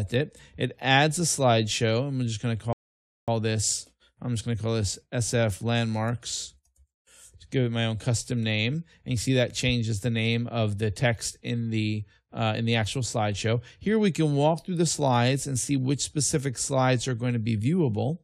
it. It adds a slideshow, and we're just going to call this, I'm just going to call this SF landmarks give it my own custom name. And you see that changes the name of the text in the uh, in the actual slideshow. Here we can walk through the slides and see which specific slides are going to be viewable